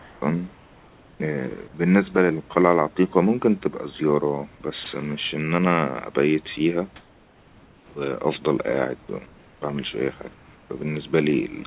صراحتن بالنسبة للقلعة العطيقة ممكن تبقى زيارة بس مش ان انا ابيت فيها و افضل أعد و بعملش حاجه ف بالنسبة لجبل